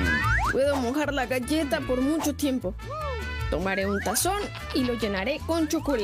Puedo mojar la galleta por mucho tiempo. Tomaré un tazón y lo llenaré con chocolate.